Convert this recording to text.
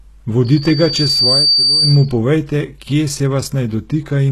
Vodite ga čez svoje telo in mu povejte, kje se vas naj dotika